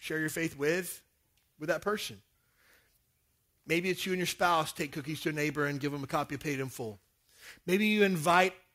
share your faith with, with that person. Maybe it's you and your spouse take cookies to a neighbor and give them a copy of Paid in Full. Maybe you invite